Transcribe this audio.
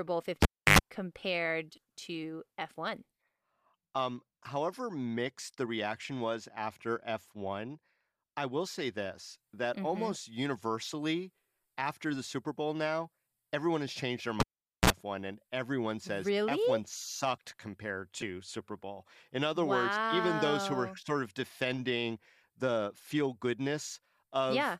Bowl 58 compared to F1? Um, however mixed the reaction was after F1, I will say this that mm-hmm. almost universally after the Super Bowl now, everyone has changed their mind F1 and everyone says really? F1 sucked compared to Super Bowl. In other wow. words, even those who were sort of defending the feel goodness of yeah.